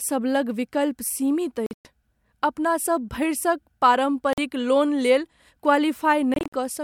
सभ लग विकल्प सीमित अछि! अपनासभ भरिसक पारम्परिक लोनलेल क्वालिफाई नहि कऽ